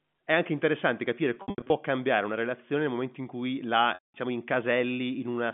è anche interessante capire come può cambiare una relazione nel momento in cui la, diciamo, incaselli in una